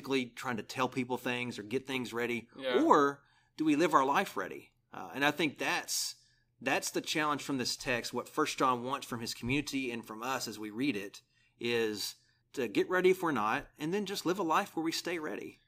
trying to tell people things or get things ready yeah. or do we live our life ready uh, and i think that's that's the challenge from this text what first john wants from his community and from us as we read it is to get ready if we're not and then just live a life where we stay ready